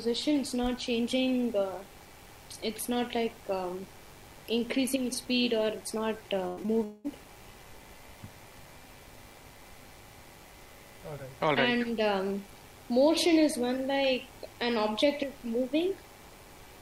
position; it's not changing. Uh, it's not like um, increasing speed, or it's not uh, moving. All right. All right. And um, motion is when like an object is moving